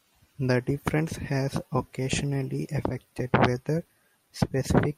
The difference has occasionally affected whether specific